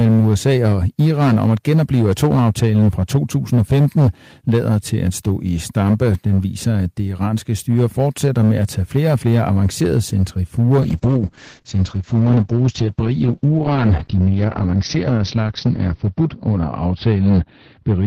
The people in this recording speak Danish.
mellem USA og Iran om at genopleve atomaftalen fra 2015 lader til at stå i stampe. Den viser, at det iranske styre fortsætter med at tage flere og flere avancerede centrifuger i brug. Centrifugerne bruges til at berige uran. De mere avancerede af slagsen er forbudt under aftalen.